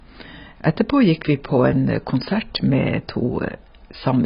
Etterpå gikk vi på en konsert med to samiske